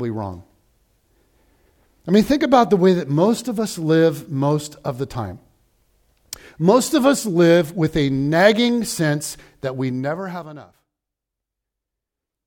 wrong. I mean, think about the way that most of us live most of the time. Most of us live with a nagging sense that we never have enough.